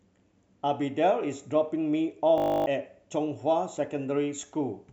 Abdiel is dropping me off at Zhonghua Secondary School